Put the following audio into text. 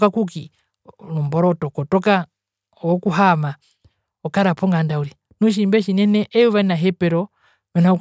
kokakuki nomboroto okotoka ookuhama okara ponganda uriri nu tjimbe tjinene euva ena hepero mena